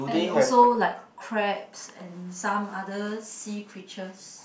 and also like crabs and some other sea creatures